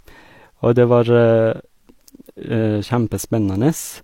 Og det var kjempespennende.